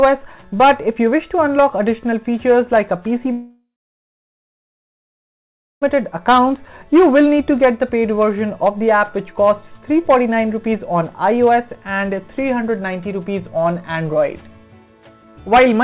but if you wish to unlock additional features like a PC unlimited accounts, you will need to get the paid version of the app which costs 349 rupees on iOS and 390 rupees on Android. While